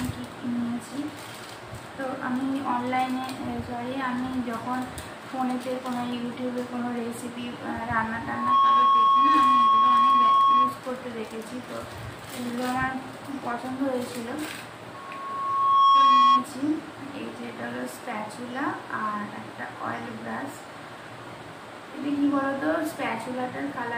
কী নিয়েছি অনলাইনে সরি আমি যখন ফোনেতে কোনো ইউটিউবে কোনো রেসিপি রান্না টান্না কারোর দেখি না আমি এগুলো অনেক ইউজ করতে দেখেছি তো এগুলো আমার পছন্দ হয়েছিল তো নিয়েছি এই যে এটা হলো স্প্যাচুলা আর একটা অয়েল ব্রাশ এটা কী বলতো স্প্যাচুলাটার